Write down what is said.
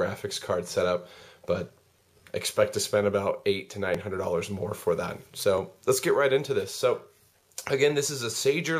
graphics card setup, but expect to spend about eight to nine hundred dollars more for that. So let's get right into this. So again, this is a Sager